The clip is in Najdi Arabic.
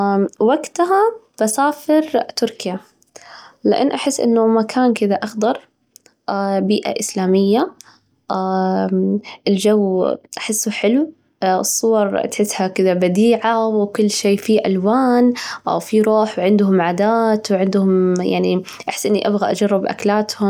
وجتها بسافر تركيا، لأن أحس إنه مكان كدا أخضر، بيئة إسلامية، مم، الجو أحسه حلو، الصور تحسها كذا بديعة وكل شي فيه ألوان، في روح، عندهم عادات ،وعندهم يعني أحس إني أبغى أجرب أكلاتهم